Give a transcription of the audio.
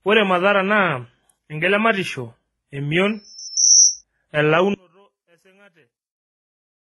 Ore mathara naa engelematisho, emion, elaunoto esing'ate